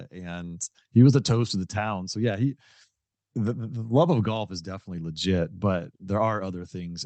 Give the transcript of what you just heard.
and he was the toast of the town. So yeah, he the, the love of golf is definitely legit, but there are other things